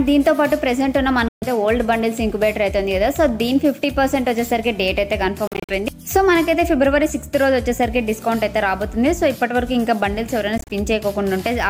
దీంతోపాటు ప్రెసెంట్ ఉన్న మనకైతే ఓల్డ్ బండిల్స్ ఇంక్యుబేటర్ ఉంది కదా సో దీని ఫిఫ్టీ పర్సెంట్ వచ్చేసరికి డేట్ అయితే కన్ఫర్మ్ అయిపోయింది సో మనకైతే ఫిబ్రవరి సిక్స్త్ రోజు వచ్చేసరికి డిస్కౌంట్ అయితే రాబోతుంది సో ఇప్పటివరకు ఇంకా బండిల్స్ ఎవరైనా స్పిన్ చేయకుండా ఉంటే